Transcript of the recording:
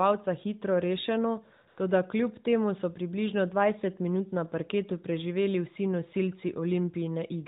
zmagovalca hitro rešeno, toda kljub temu so približno dvajset minut na parketu preživel vsi nosilci Olimpijine